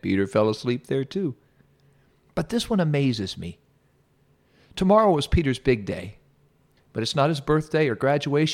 Peter fell asleep there too. But this one amazes me. Tomorrow was Peter's big day, but it's not his birthday or graduation